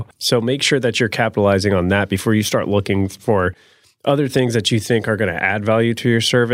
So make sure that you're capitalizing on that before you start looking for other things that you think are going to add value to your service